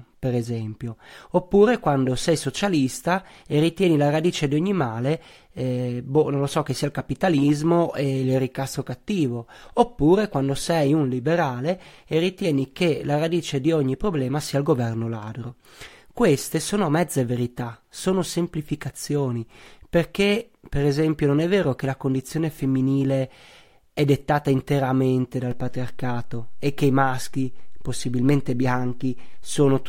per esempio, oppure quando sei socialista e ritieni la radice di ogni male, eh, boh, non lo so, che sia il capitalismo e il ricasso cattivo, oppure quando sei un liberale e ritieni che la radice di ogni problema sia il governo ladro. Queste sono mezze verità, sono semplificazioni, perché per esempio non è vero che la condizione femminile è dettata interamente dal patriarcato e che i maschi, possibilmente bianchi, sono